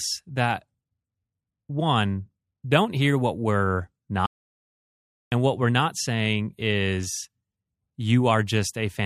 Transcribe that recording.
that one don't hear what we're not and what we're not saying is you are just a